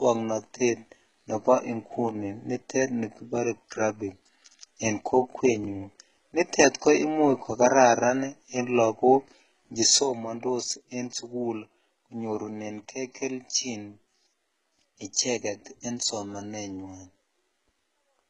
muswoknotet nebo inguni nitet nikibore graphic en kokwenyun, nitet ko imuch ko kararan en lokok chesomondos en sukul konyorunenge kelchin icheket en somanenywan.